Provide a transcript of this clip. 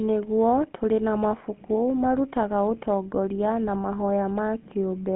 Nĩguo, tũrĩ na mabuku marutaga ũtongoria wa mahoya ma kĩũmbe.